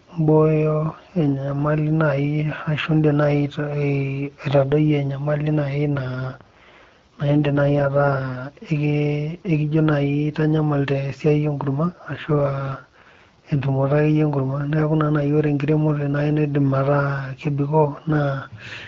Ibooyo enyamali ashu idim aitadoi enyamali naai naa idim naaji ataa. ekijo naaji aitanyamal te siai enkurma ashu aa entumoto akeyie enkurma. neeku naa ore tenkiremore naai naidim ataa kebikoo naa